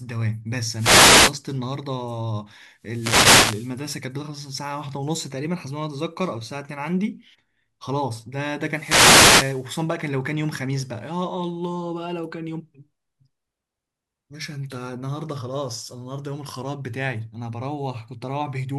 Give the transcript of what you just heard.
الدوام بس أنا كده خلصت النهاردة ال- ال- ال- المدرسة كانت بتخلص الساعة واحدة ونص تقريبا حسب ما أنا أتذكر أو الساعة اتنين عندي خلاص ده ده كان حلم حياتي ده وخصوصا بقى كان لو كان يوم خميس بقى يا الله بقى لو كان يوم باشا انت النهارده خلاص انا النهارده يوم الخراب بتاعي انا بروح كنت اروح بهدومي